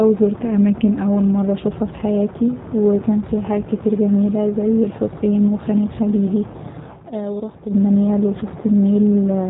وزورت أماكن أول مرة أشوفها في حياتي وكان فيه حاجات كتير جميلة زي الحسين وخان الخليلي وروحت المنيل وشوفت النيل